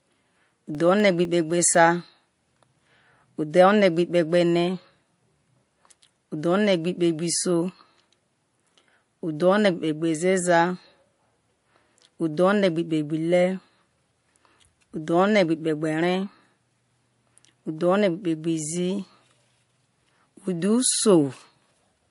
ikpe gbo iso udhon egbo ikpe gbi ezeza udhosa gbo ikpe gbo ile udhon egbo ikpe gbo ere udhon egbo ikpe gbo izi udhosa